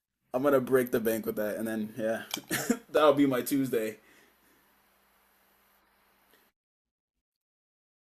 I'm gonna break the bank with that, and then yeah, that'll be my Tuesday.